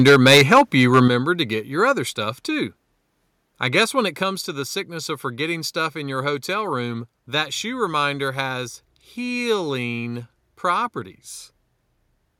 may help you remember to get your other stuff too. I guess when it comes to the sickness of forgetting stuff in your hotel room, that shoe reminder has healing properties.